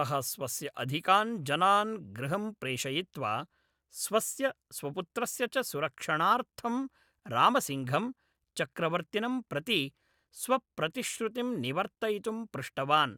सः स्वस्य अधिकान् जनान् गृहं प्रेषयित्वा, स्वस्य, स्वपुत्रस्य च सुरक्षणार्थं रामसिङ्घं, चक्रवर्तिनं प्रति स्वप्रतिश्रुतिं निवर्तयितुं पृष्टवान्,